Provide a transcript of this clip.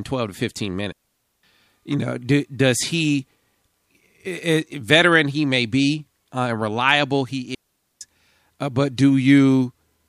12 to 15 minutes. You know, do, does he, it, it, veteran he may be, uh, reliable he uh, but do you